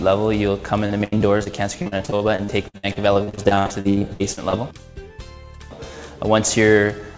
level, you'll come in the main doors at CancerCare Manitoba and take the bank of elevators down to the basement level. Uh, once you're